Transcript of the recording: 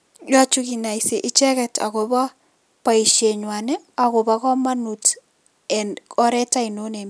kinaisi icheket akobo boisienyuan ak komonut en oret onion en